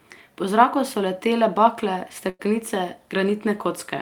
Po zraku so letele bakle, steklenice, granitne kocke.